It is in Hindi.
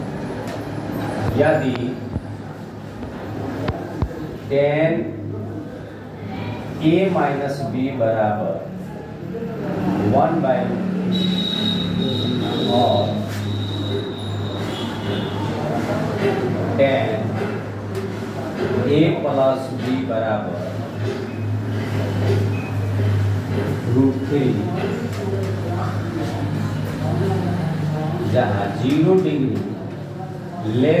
यदि टेन ए माइनस बी बराबर वन बाई और टेन ए प्लस बी बराबर रूट थ्री जहाँ जीरो डिग्री लेस